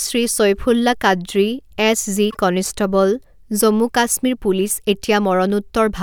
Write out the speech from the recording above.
Shri Saifullah Qadri, S G. Constable, Jammu Kashmir police এতিয়া মৰণোত্তৰভাৱে